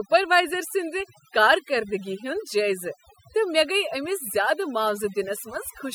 supervisor سٕنٛز کارکردگی ہنٛد جٲیزٕ تہٕ مےٚ گٔیۍ أمس زیٛادٕ معاوضہٕ دنس منز